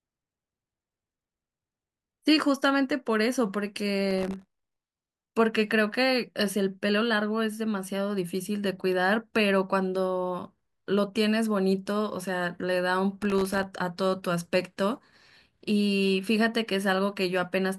Sí, justamente por eso, porque Porque creo que es el pelo largo es demasiado difícil de cuidar, pero cuando lo tienes bonito, o sea, le da un plus a, a todo tu aspecto. Y fíjate que es algo que yo apenas